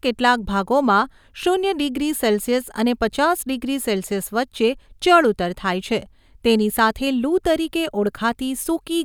કેટલાક ભાગોમાં શૂન્ય ડિગ્રી સેલ્સિયસ અને પચાસ ડિગ્રી સેલ્સિયસ વચ્ચે ચડ ઊતર થાય છે, તેની સાથે લૂ તરીકે ઓળખાતી સૂકી